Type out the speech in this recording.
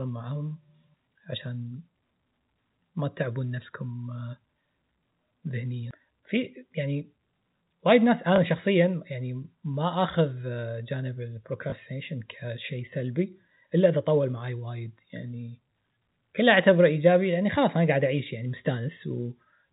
معاهم عشان ما تتعبون نفسكم آه، ذهنيا في يعني وايد ناس انا شخصيا يعني ما اخذ آه، جانب البروكراستينيشن كشيء سلبي الا اذا طول معي وايد يعني كله اعتبره ايجابي لاني خلاص انا قاعد اعيش يعني مستانس ومرتاح